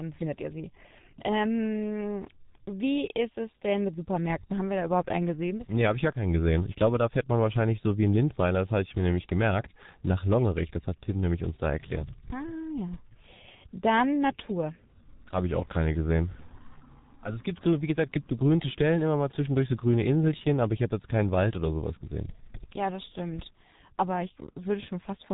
dann findet ihr sie. Ähm, wie ist es denn mit Supermärkten? Haben wir da überhaupt einen gesehen? Bisher? Nee, habe ich ja keinen gesehen. Ich glaube, da fährt man wahrscheinlich so wie in Lindweiler, das hatte ich mir nämlich gemerkt, nach Longerich. Das hat Tim nämlich uns da erklärt. Ah, ja. Dann Natur. Habe ich auch keine gesehen. Also es gibt, wie gesagt, gibt begrünte Stellen immer mal zwischendurch so grüne Inselchen, aber ich habe jetzt keinen Wald oder sowas gesehen. Ja, das stimmt. Aber ich würde schon fast